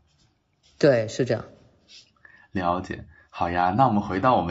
对，是这样。了解，好呀，那我们回到我们